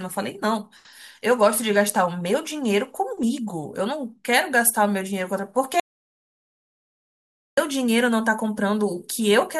Eu falei, não, eu gosto de gastar o meu dinheiro comigo. Eu não quero gastar o meu dinheiro com outra. Porque meu dinheiro não tá comprando o que eu quero